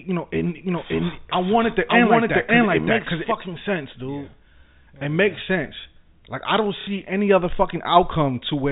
you know, and I wanted to end like that because it makes fucking sense, dude. Yeah. It makes sense. Like I don't see any other fucking outcome to